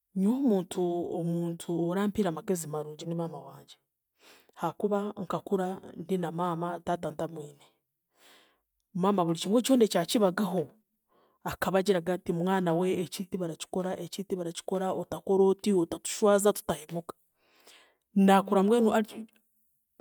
Nyowe omuntu, omuntu orampiire amagezi marungi ni maama wangye. Hakuba nkakura ndi na maama taata ntamwine, maama buri kimwe kyona ekya kibagaho, akaba agiraga ati mwana we eki tibarakikora, eki tibarakikora, otakora oti, otatushwaza, tutahemuka. Naakura mbwenu